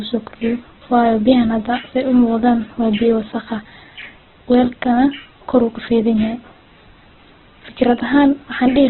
kaguso kordiyo weelka afka ayuu ka feedan yahay waxaan dihi